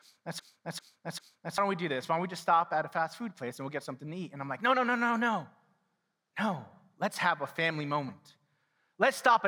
don't we do this? Why don't we just stop at a fast food place and we'll get something to eat? And I'm like, No, no, no, no, no. No. Let's have a family moment. Let's stop at